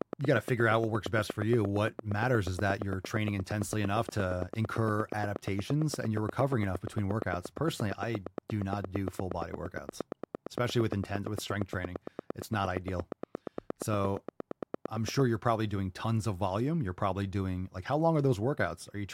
you got to figure out what works best for you. What matters is that you're training intensely enough to incur adaptations and you're recovering enough between workouts. Personally, I do not do full body workouts, especially with intense with strength training. It's not ideal. So, I'm sure you're probably doing tons of volume. You're probably doing like how long are those workouts? Are you